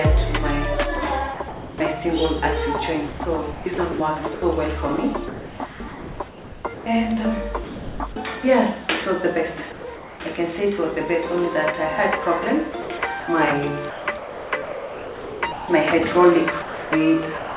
to my single axis joint. So this one worked so well for me. And um, yeah, it was the best. I can say it was the best, only that I had problem. My, my hydraulic fluid